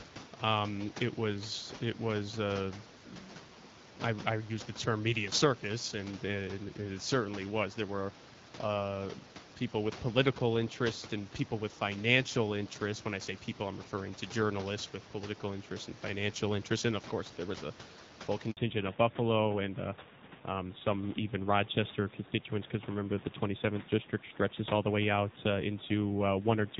Um, it was it was uh, I, I use the term media circus, and, and, it certainly was. There were uh, people with political interest and people with financial interest. When I say people, I'm referring to journalists with political interest and financial interest. And of course, there was a full contingent of Buffalo and uh, um, some even Rochester constituents, because remember the 27th district stretches all the way out uh, into uh, one or two